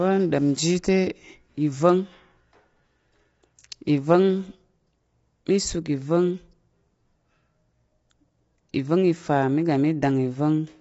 vo ngdom ji te ivong. ivong mə suk ivong, ivong ifa mə dang ivong.